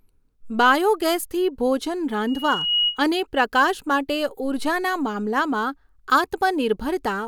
બાયૉગેસથી ભોજન રાંધવા અને પ્રકાશ માટે ઊર્જાના મામલામાં આત્મનિર્ભરતા